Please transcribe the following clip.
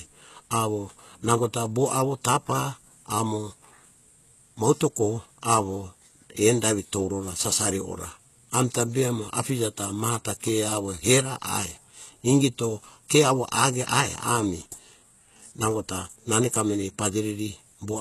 awo nangota boavo tapa amo mauteko awo enda evi tourora sasari ora amita be amo afija ta maha ta ke aki hera ai ingito ke awo ake ai ami nangota nameni kamameni pajireri